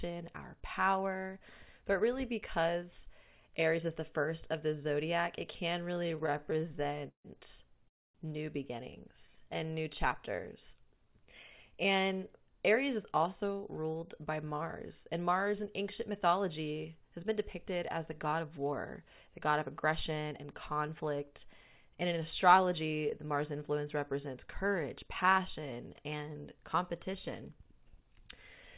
our power. But really, because Aries is the first of the zodiac, it can really represent new beginnings and new chapters. And Aries is also ruled by Mars, and Mars in ancient mythology has been depicted as the god of war, the god of aggression and conflict, and in astrology, the Mars influence represents courage, passion, and competition.